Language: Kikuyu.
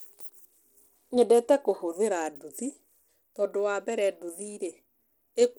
Nyendete kũhũthira nduthi, tondũ wa mbere nduthi rĩ,